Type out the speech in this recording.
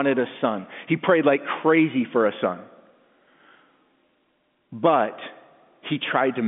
a son. He prayed like crazy for a son. But he tried to